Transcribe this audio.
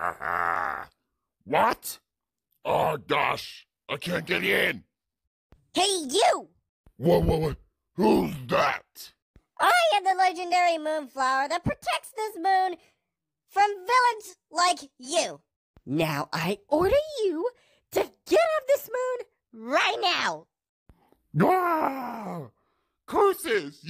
what? Oh gosh, I can't get in. Hey, you! Whoa, whoa, whoa. Who's that? the legendary Moonflower that protects this moon from villains like you. Now I order you to get off this moon right now. Ah, curses!